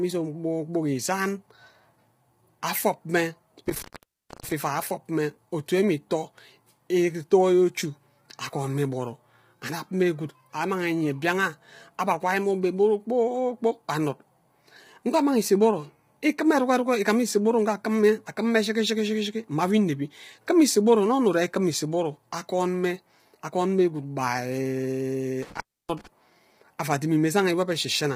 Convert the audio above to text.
mme izom kpor kpok izan afob mme ivai afob mme otu enw ito ito echo akwon mme igburu annab mme gwud annang enyen mbian abhe akwai mme ogbe igburu kpor kpok annud mbe amang ise igburu ikum erok erok igam ise igburu nga akume akume shiki shiki shiki mme awo inebi kum ise igburu nne anno ure ikumi ise igburu akwon mme akwon mme gwud ava dimi mme iva iwob bhe shishina.